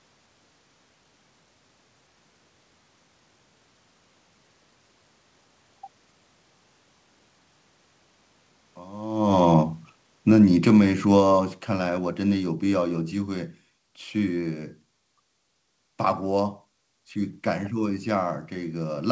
哦，那你这么一说，看来我真的有必要有机会去。法国去感受一下儿这个